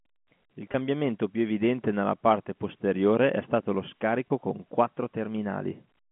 Il cambiamento più evidente nella parte posteriore è stato lo scarico con quattro terminali.